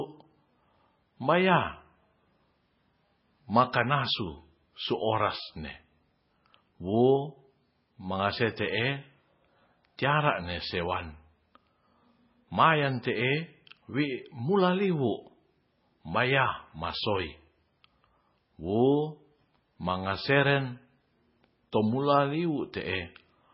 maya makanasu su orasne wo mangase te'e tiara ne sewan mayante'e wi mulaliwu maya masoi wo mangaseren tomulawiwu te'e